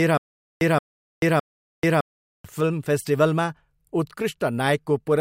film फेस्टिभलमा उत्कृष्ट नायकको